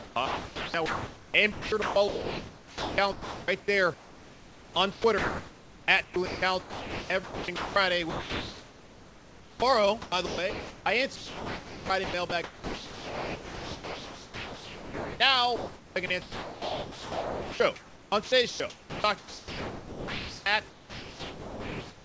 Podcast Network. And be sure to follow me, Julian Council, right there on Twitter at Julian Council, because every single Friday, which is Tomorrow, by the way, I answer your weekly Friday mailbag questions. So go ahead and get those questions into me right now so I can answer them on tomorrow's show. On today's show, going to talk to Stephen Ruiz at the Stephen Ruiz.